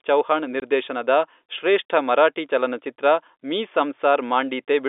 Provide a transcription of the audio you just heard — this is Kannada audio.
ಚೌಹಾಣ್ ನಿರ್ದೇಶನದ ಶ್ರೇಷ್ಠ ಮರಾಠಿ ಚಲನಚಿತ್ರ ಮೀ ಸಂಸಾರ್ ಮಾಂಡೀತೆ